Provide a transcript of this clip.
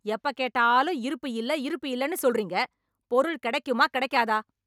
எப்ப கேட்டாலும் இருப்பு இல்ல இருப்பு இல்லன்னு சொல்றீங்க, பொருள் கிடைக்குமா கிடைக்காதா?